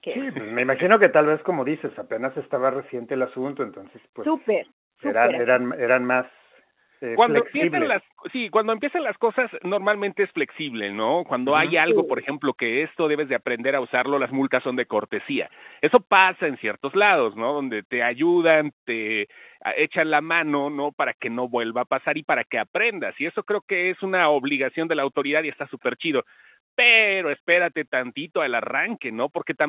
Sí, pues me imagino que tal vez, como dices, apenas estaba reciente el asunto, entonces, pues, súper, Eran, eran, eran más eh, cuando empiezan las, sí, cuando empiezan las cosas normalmente es flexible, ¿no? Cuando hay algo, por ejemplo, que esto debes de aprender a usarlo, las multas son de cortesía. Eso pasa en ciertos lados, ¿no? Donde te ayudan, te echan la mano, ¿no? Para que no vuelva a pasar y para que aprendas. Y eso creo que es una obligación de la autoridad y está súper chido. Pero espérate tantito al arranque, ¿no? Porque